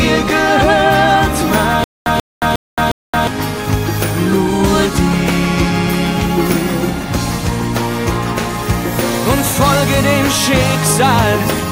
folge dem Schicksal,